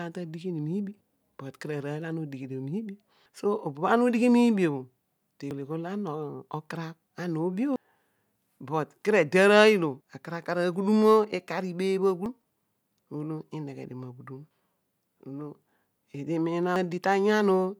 ara tagigh, miibi maxroly blo anca odighi dio miibi su obo bho udighi mibi bho, te ghol ukaraba but ki nede ana obbi arooy olo ana ghol ana akar elaar radi